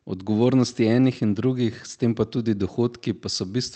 Odgovornosti enih in drugih, s tem pa tudi dohodki, pa so bistveno